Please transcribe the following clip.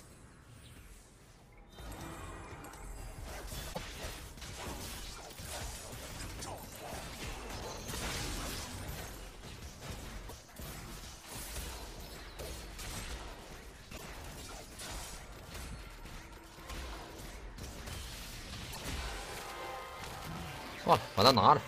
算了，把它拿着。